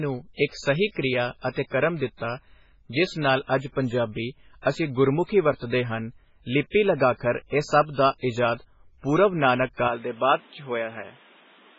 ਨੂੰ ਇੱਕ ਸਹੀ ਕ੍ਰਿਆ ਅਤੇ ਕ੍ਰਮ ਦਿੱਤਾ ਜਿਸ ਨਾਲ ਅੱਜ ਪੰਜਾਬੀ ਅਸੀਂ ਗੁਰਮੁਖੀ ਵਰਤਦੇ ਹਨ ਲਿਪੀ ਲਗਾਖਰ ਇਹ ਸਭ ਦਾ ਇਜਾਤ ਪੂਰਵ ਨਾਨਕ ਕਾਲ ਦੇ ਬਾਅਦ 'ਚ ਹੋਇਆ ਹੈ।